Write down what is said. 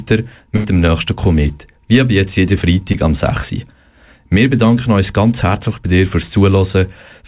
weiter mit dem nächsten Komet, wie ab jetzt jeden Freitag am 6. Wir bedanken uns ganz herzlich bei dir fürs Zuhören.